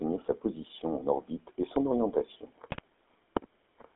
sa position en orbite et son orientation.